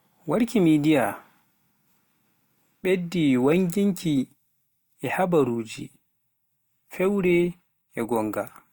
warki media ɓeddi wannginki habaruuji, fewre, e gonga.